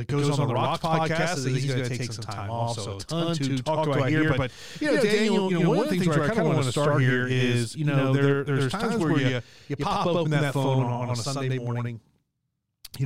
goes on the Rocks podcast is that he's going to take some time off. So a ton to talk about here. But you know, Daniel, you know, one of the things where I kind of want to start here is you know there there's times where you you pop open that phone on, on a Sunday morning you